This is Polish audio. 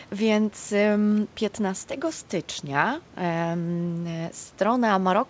Więc 15 stycznia um, strona